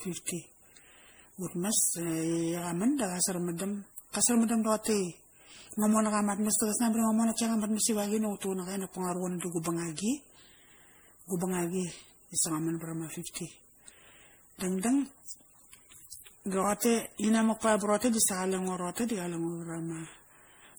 fifty. Ut mas, e yeye qa man da qa sarmadam. Qa sarmadam toqote i ngo monak amat mas da qa snanbat i ngo monak ianga mat mas iva agini da ngu tuqun naqa ai nak va ngua raqunan da gu bangagi. Gu bangagi isa ngua man barama fifty. Dangdang da roqote disa qalengo roqote di qalengo varama,